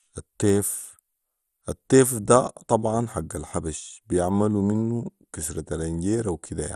،التيف التيف ده طبعا حق الحبش بيعملوا منه كسرة الانجيره وكده